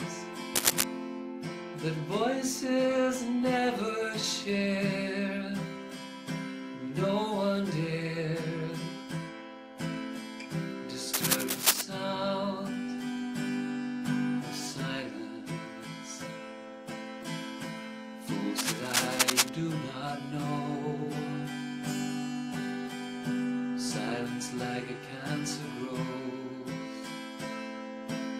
That voices never share No one dares that I do not know Silence like a cancer grows